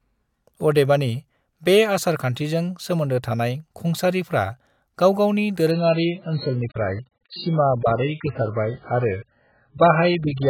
अदेबानि, बे आसार खानथिजों सोमोनदो थानाय खुंसारिफ्रा गावगावनि दोरोङारि ओनसोलनिफ्राइ सिमा बारै गोसारबाय आरो बाहाय